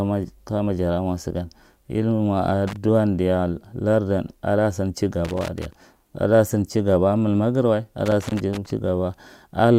kama jaramo sigan dmu ma a duwan diya lard an ada sin chigba wai diya ada sin chigaba milma giriwa ada sin chigaba a